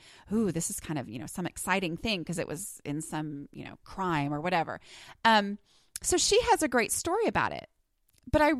ooh, this is kind of, you know, some exciting thing because it was in some, you know, crime or whatever. Um, so she has a great story about it. But I